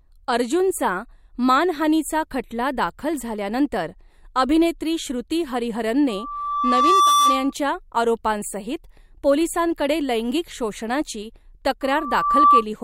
अर्जुनचा मानहानीचा खटला दाखल झाल्यानंतर अभिनेत्री श्रुती हरिहरनने नवीन कहाण्यांच्या आरोपांसहित पोलिसांकडे लैंगिक शोषणाची तक्रार दाखल केली